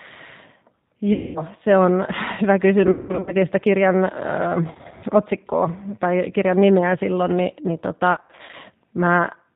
se on hyvä kysymys. Kun mä mietin sitä kirjan äh, otsikkoa tai kirjan nimeä silloin, niin, niin tota, mä